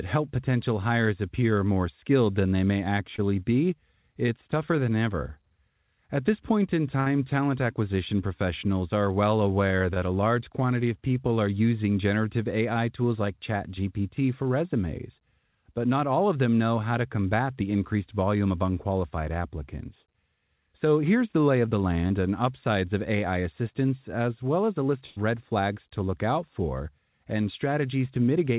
help potential hires appear more skilled than they may actually be, it's tougher than ever. At this point in time, talent acquisition professionals are well aware that a large quantity of people are using generative AI tools like ChatGPT for resumes, but not all of them know how to combat the increased volume of unqualified applicants. So here's the lay of the land and upsides of AI assistance, as well as a list of red flags to look out for and strategies to mitigate